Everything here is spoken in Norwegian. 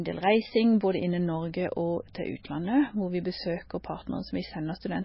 del reising, både innen Norge og til utlandet, hvor vi besøker partnere som vi sender studenter